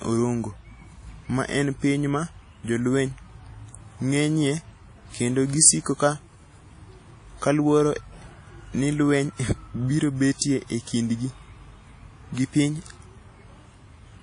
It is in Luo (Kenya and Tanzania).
Orongo, ma en piny ma jolweny ng'enyie kendo ji siko ka luor ni lweny biro betie e kindgi gi piny